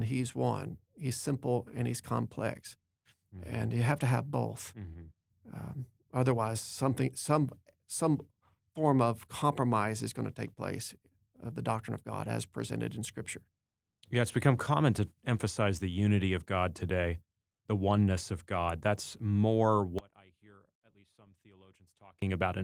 He's one he's simple and he's complex, mm-hmm. and you have to have both. Mm-hmm. Um, otherwise, something some some form of compromise is going to take place of the doctrine of God as presented in Scripture. Yeah, it's become common to emphasize the unity of God today, the oneness of God. That's more what I hear at least some theologians talking about and